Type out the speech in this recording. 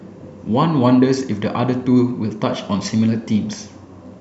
one wonders if the other two will touch on similar themes